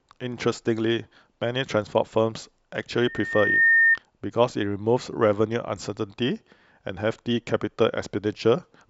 interestingly many transport firms actually prefer IT because IT removes revenue uncertainty and hefty capital expenditure